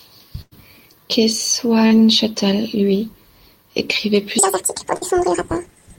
Keith Windschuttle, lui, écrivit plusieurs articles pour défendre le rapport.